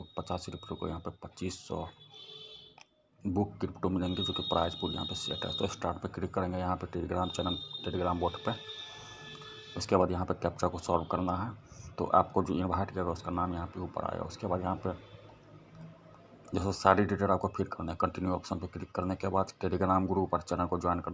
पचास रुपये को यहाँ पर पच्चीस सौ बुक क्रिप्टो मिलेंगे जो कि प्राइस पूरी यहाँ पे सेट है तो स्टार्ट पे क्लिक करेंगे यहाँ पे टेलीग्राम चैनल टेलीग्राम बोट पे उसके बाद यहाँ पे कैप्चा को सॉल्व करना है तो आपको जो इन्वाइट गया उसका नाम यहाँ पे ऊपर आएगा उसके बाद यहाँ पे जैसे सारी डिटेल आपको फिल करना है कंटिन्यू ऑप्शन पर क्लिक करने के बाद टेलीग्राम ग्रुप और चैनल को ज्वाइन